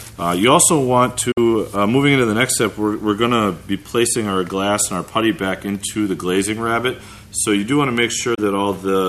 Uh, you also want to, uh, moving into the next step, we're, we're going to be placing our glass and our putty back into the glazing rabbet. So you do want to make sure that all the,